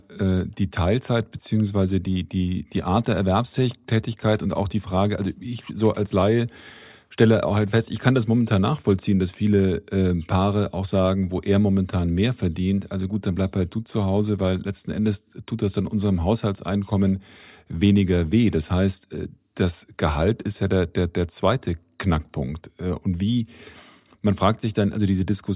äh, die Teilzeit beziehungsweise die, die, die Art der Erwerbstätigkeit und auch die Frage, also ich so als Laie stelle auch halt fest, ich kann das momentan nachvollziehen, dass viele äh, Paare auch sagen, wo er momentan mehr verdient, also gut, dann bleib halt du zu Hause, weil letzten Endes tut das dann unserem Haushaltseinkommen weniger weh. Das heißt, äh, das Gehalt ist ja der, der, der zweite Knackpunkt. Äh, Und wie man fragt sich dann, also diese Diskussion